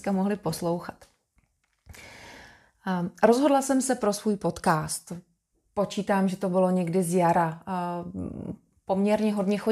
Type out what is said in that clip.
mohli poslouchat. Ehm, rozhodla jsem se pro svůj podcast. Počítám, že to bylo někdy z jara. Ehm, poměrně hodně